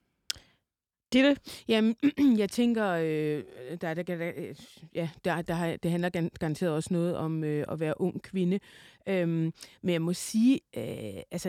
Det Jamen, jeg tænker, øh, der, der, der, øh, ja, der, der, det handler garanteret også noget om øh, at være ung kvinde. Øhm, men jeg må sige, øh, altså